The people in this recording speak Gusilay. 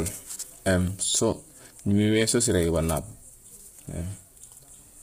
éém so nimimé so sirégé banaab éém